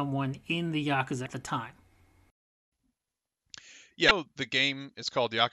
someone in the Yakuza the time. Yeah, though the game is called